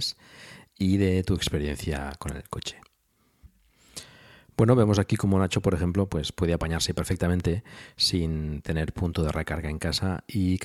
y de tu experiencia con el coche. Bueno, vemos aquí como Nacho, por ejemplo, pues puede apañarse perfectamente sin tener punto de recarga en casa y